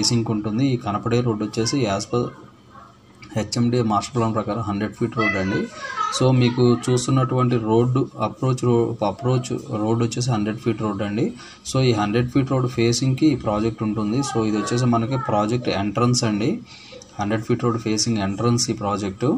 facing ఉంటుంది ఈ కనపడే రోడ్ వచ్చేసి as per HMD master plan ప్రకారం హండ్రెడ్ ఫీట్ రోడ్ అండి సో మీకు చూస్తున్నటువంటి రోడ్డు అప్రోచ్ రో అప్రోచ్ రోడ్ వచ్చేసి హండ్రెడ్ ఫీట్ రోడ్ అండి సో ఈ హండ్రెడ్ ఫీట్ రోడ్ ఫేసింగ్కి ఈ ప్రాజెక్ట్ ఉంటుంది సో ఇది వచ్చేసి మనకి ప్రాజెక్ట్ ఎంట్రన్స్ అండి hundred feet road facing entrance ఈ ప్రాజెక్టు